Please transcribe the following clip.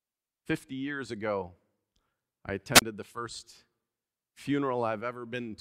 50 years ago, I attended the first funeral I've ever been